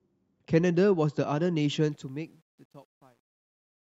Canada was the other nation to make the top five